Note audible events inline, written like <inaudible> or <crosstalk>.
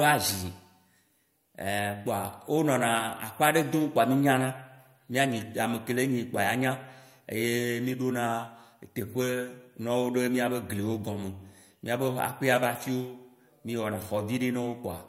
azi er kpoa wonɔna aƒa ɖe dom kpoa mignana mianyi. <hesitation> Ameke le nyi kpoa ya nya ye miɖona teƒe nɔwo ɖe miabe gliwo gɔme, miabe aƒea ba fiwo, miwɔna xɔvi ɖi nɔwo pkoa